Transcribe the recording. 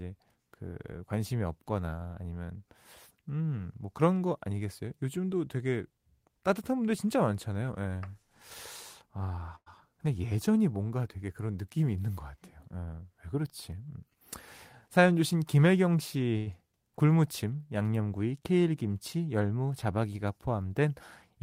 그 관심이 없거나 아니면 음, 뭐 그런 거 아니겠어요? 요즘도 되게 따뜻한 분들 진짜 많잖아요. 예. 아, 근데 예전이 뭔가 되게 그런 느낌이 있는 것 같아요. 에, 예, 왜 그렇지? 음. 사연 주신 김혜경 씨 굴무침, 양념구이, 케일김치, 열무, 자박이가 포함된